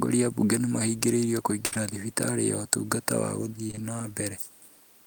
a Bunge nĩ mahingĩrĩirio kũingĩra thibitarĩ ya Ũtungata wa Gũthiĩ na Mbere.